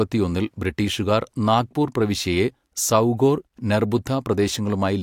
അറുപത്തിയൊന്നിൽ ബ്രിട്ടീഷുകാർ നാഗ്പൂർ പ്രവിശ്യയെ സൗഗോർ, നെർബുദ്ദ പ്രദേശങ്ങളുമായി